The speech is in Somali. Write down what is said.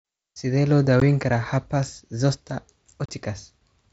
Sidee loo daweyn karaa herpes zoster oticus?